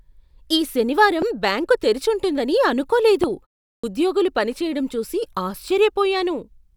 ఈ శనివారం బ్యాంకు తెరిచుంటుందని అనుకోలేదు, ఉద్యోగులు పనిచేయడం చూసి ఆశ్చర్యపోయాను.